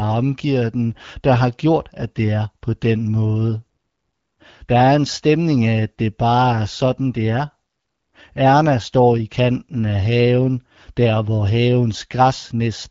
omgiver den, der har gjort, at det er på den måde. Der er en stemning af, at det bare er sådan, det er. Erna står i kanten af haven, der hvor havens græs næsten